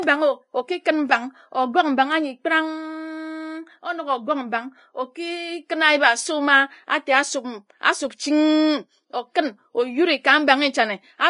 mbang okikun mbang ogok mbang anyi kprank. onok ogok mbang okikun ayip asu ma ate asup ching. okin oyuri ka mbang nchane